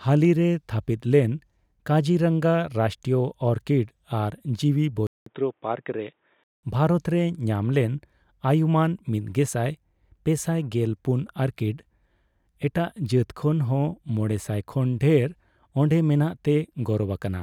ᱦᱟᱹᱞᱤ ᱨᱮ ᱛᱷᱟᱹᱯᱤᱛ ᱞᱮᱱ ᱠᱟᱡᱤ ᱨᱟᱝᱜᱟ ᱨᱟᱥᱴᱨᱤᱭᱚ ᱚᱨᱠᱤᱰ ᱟᱨ ᱡᱤᱣᱤ ᱵᱳᱭᱪᱤᱛᱟᱹᱨ ᱯᱟᱨᱠ ᱨᱮ ᱵᱷᱟᱨᱚᱛ ᱨᱮ ᱧᱟᱢ ᱞᱮᱱ ᱟᱹᱭᱩᱢᱟᱹᱱ ᱢᱤᱫᱜᱮᱥᱟᱭ ᱯᱮᱥᱟᱭ ᱜᱮᱞ ᱯᱩᱱ ᱚᱨᱠᱤᱰ ᱮᱴᱟᱜ ᱡᱟᱹᱛ ᱠᱷᱚᱱ ᱦᱚᱸ ᱢᱚᱲᱮ ᱥᱟᱭ ᱠᱷᱚᱱ ᱰᱷᱮᱨ ᱚᱰᱮᱸ ᱢᱮᱱᱟᱜ ᱛᱮᱭ ᱜᱚᱨᱚᱵ ᱟᱠᱟᱱᱟ